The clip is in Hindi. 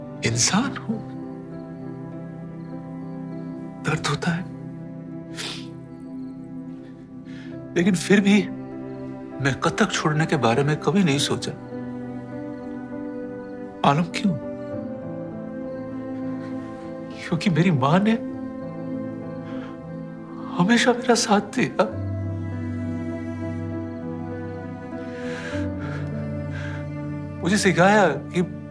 इंसान हो दर्द होता है लेकिन फिर भी मैं कथक छोड़ने के बारे में कभी नहीं सोचा मालूम क्यों क्योंकि मेरी मां ने हमेशा मेरा साथ दिया मुझे सिखाया कि